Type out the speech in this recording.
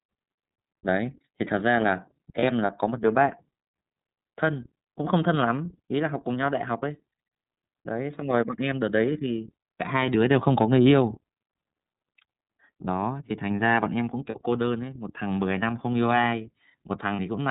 đấy thì thật ra là em là có một đứa bạn thân cũng không thân lắm ý là học cùng nhau đại học ấy đấy xong rồi bọn em đợt đấy thì cả hai đứa đều không có người yêu đó thì thành ra bọn em cũng kiểu cô đơn ấy một thằng 10 năm không yêu ai một thằng thì cũng